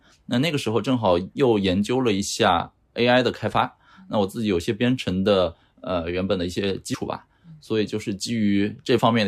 那那个时候正好又研究了一下 AI 的开发。那我自己有些编程的呃原本的一些基础吧，所以就是基于这方面的